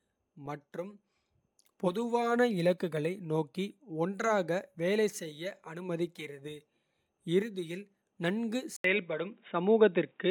மற்றும் பொதுவான இலக்குகளை நோக்கி ஒன்றாக. வேலை செய்ய அனுமதிக்கிறது இறுதியில் நன்கு. செயல்படும் சமூகத்திற்கு